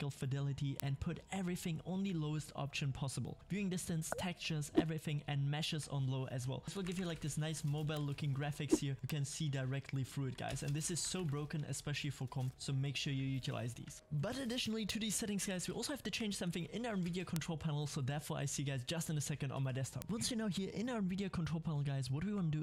fidelity and put everything on the lowest option possible. Viewing distance, textures, everything and meshes on low as well. This will give you like this nice mobile looking graphics here. You can see directly through it guys and this is so broken especially for comp so make sure you utilize these. But additionally to these settings guys we also have to change something in our NVIDIA control panel so therefore I see you guys just in a second on my desktop. Once you now here in our NVIDIA control panel guys, what we want to